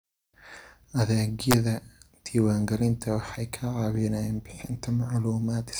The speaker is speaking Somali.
Adeegyada diwaangelintu waxay ka caawiyaan bixinta macluumaad